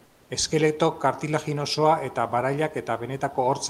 Eskeleto kartilaginosoa eta barailak eta benetako hortzak